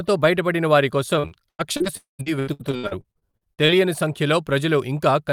బయటపడిన వారి కోసం రక్షక సిబ్బంది వెతుకుతున్నారు, తెలియని సంఖ్యలో ప్రజలు ఇంకా